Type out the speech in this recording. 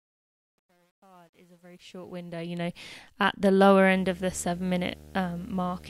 easy to very hard is a very short window. You know, at the lower end of the seven minute um, mark